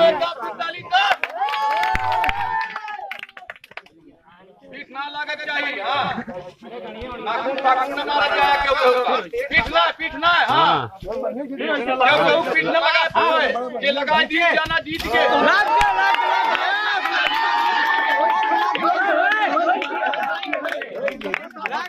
ना लागत चाहिए हाँ नाखून फाखून ना मारा जाए क्यों क्यों का पीठ ना पीठ ना हाँ क्यों क्यों पीठ ना लगा ये लगा दिए जाना जीत के लाग जा लाग जा लाग